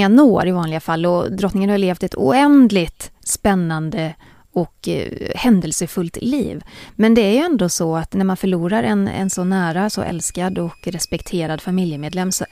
når i vanliga fall och drottningen har levt ett oändligt spännande och eh, händelsefullt liv. Men det är ju ändå så att när man förlorar en, en så nära, så älskad och respekterad familjemedlem så